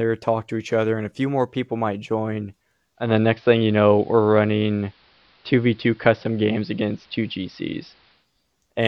there, talk to each other, and a few more people might join. And the next thing you know, we're running 2v2 custom games against two GCs.